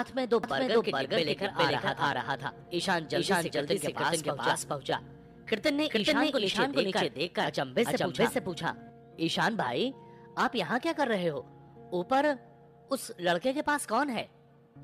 में दो बर्गर के डिब्बे लेकर आ रहा था ईशान जल्दी से कृतिन के पास पहुंचा कृतिन ने ईशान को नीचे देखकर अचंभे से पूछा ईशान भाई आप यहाँ क्या कर रहे हो ऊपर उस लड़के के पास कौन है